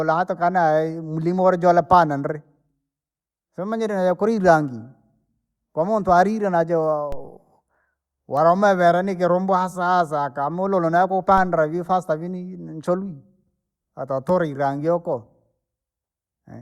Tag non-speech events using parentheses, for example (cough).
hata kana ayi- mulimoulijola panandri, siumanyire kuli irangi. Kwamuntu alile najo! Walauma velanikila ubwasa saa akamolola nakupandra vifasta vini ncholwi. Watotolwi irangi oko, (hesitation)